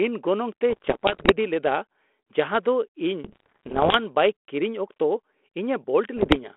ᱵᱤᱱ ᱜᱚᱱᱚᱝ ᱛᱮᱭ ᱪᱟᱯᱟᱫ ᱜᱤᱰᱤ ᱞᱮᱫᱟ ᱡᱟᱸᱦᱟ ᱫᱚ ᱤᱧ ᱱᱟᱣᱟᱱ ᱵᱟᱭᱤᱠ ᱠᱤᱨᱤᱧ ᱚᱠᱛᱚ ᱤᱧᱮ ᱵᱳᱞᱴ ᱞᱤᱫᱤᱧᱟ ᱾